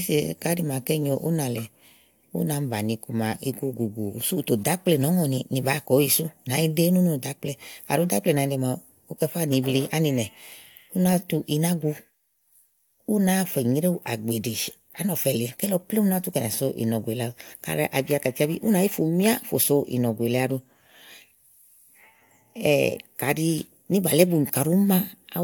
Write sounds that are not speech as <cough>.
òkísie ká ɖí màa ké nyo únà lèe, ú na bàni iku gùgùù sú ù tò dò ákple nɔ̀ɔ́ŋɔ̀ni, ni bàá kòéyi sú. Nànyide ú no dò ákple. Kàɖi ùú do ákple nànyide màawu, ùú kɛ fáà ni ibli ánìnɛ̀, náa náa tu inágu, únáa fe nyréwu àgbèɖi ánɔ̀fɛ lèe ké lɔ plém ú na tu kɛ̀ nìà so ìnɔ̀gù èle awu, kàɖi à bi àkàciabí ú nàá yi fùnù míá fò so ìnɔ̀gù èle aɖu <hesitation> kàɖi ùú ma aɖu